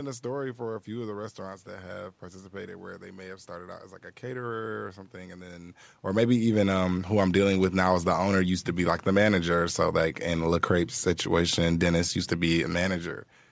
a story for a few of the restaurants that have participated where they may have started out as like a caterer or something and then or maybe even um who I'm dealing with now is the owner used to be like the manager. So like in the Crepe's situation, Dennis used to be a manager